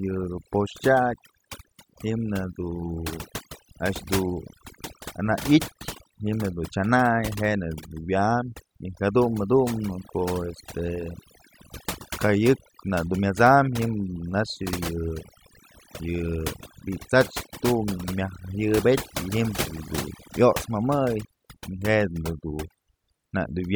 yëdun poxtyak ji'm nak du a'ax du anak i'ityë, ji'im jedun chyanay je'e nak dun wyambyë y jadumbë dumbë ko'o este kayë nak dun myat'sam ji'im nax yë, yë bi'i t'sach tu'u myaj jëyëbyëd y ji'ims du yost's mëmëy y je'e nak du